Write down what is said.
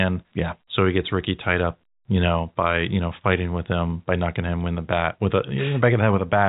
Yeah. So he gets Ricky tied up, you know, by you know fighting with him by knocking him in the bat with a in the back of the head with a bat.